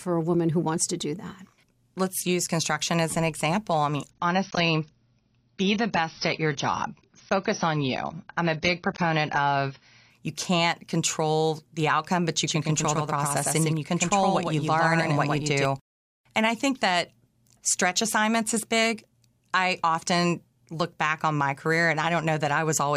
for a woman who wants to do that? Let's use construction as an example. I mean, honestly, be the best at your job, focus on you. I'm a big proponent of you can't control the outcome, but you can control the process and you control what you learn and what you do. And I think that Stretch assignments is big. I often look back on my career and I don't know that I was always